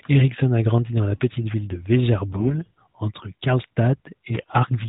Ericsson a grandi dans la petite ville de Vegerbol, entre Karlstad et Arvika.